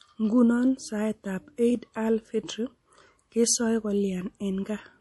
Nguno saetab Eid al-Fitr kesae kolya eng gaa